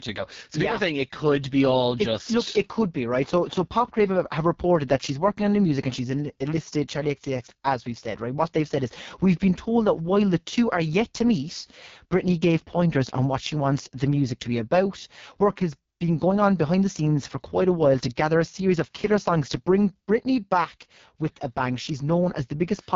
two ago. So people yeah. are saying it could be all just... It, look, it could be, right? so so Pop Crave have, reported that she's working on new music and she's enlisted Charli XCX as we've said, right? What they've said is we've been told that while the two are yet to meet, Britney gave pointers on what she wants the music to be about. Work has been going on behind the scenes for quite a while to gather a series of killer songs to bring Britney back with a bang. She's known as the biggest pop